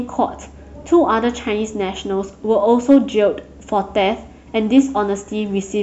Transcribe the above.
court two other Chinese nationals were also jailed for theft and dishonesty receiving